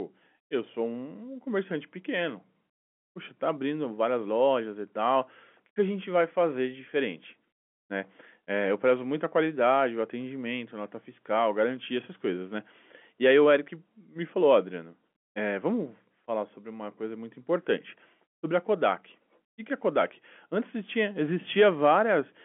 eu sou um comerciante pequeno. Puxa, tá abrindo várias lojas e tal. O que a gente vai fazer de diferente? Né? É, eu prezo muito a qualidade, o atendimento, nota fiscal, garantia, essas coisas, né? E aí o Eric me falou, oh, Adriano, é, vamos falar sobre uma coisa muito importante, sobre a Kodak. O que é Kodak? Antes tinha, existia várias